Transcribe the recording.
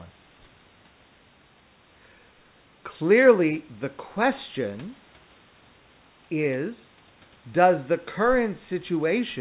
Clearly, the question is Does the current situation